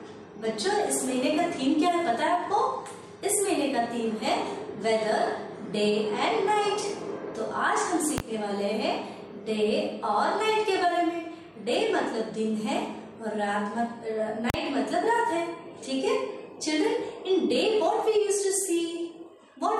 बच्चों इस महीने का थीम क्या है पता है आपको इस महीने का थीम है वेदर डे एंड नाइट तो आज हम सीखने वाले हैं डे और नाइट के बारे में डे मतलब दिन है और रात मत नाइट मतलब रात है ठीक है children in day what we use to see what